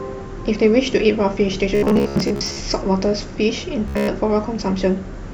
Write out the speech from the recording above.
if they wish to eat raw fish they should only consume saltwater fish intended for raw consumption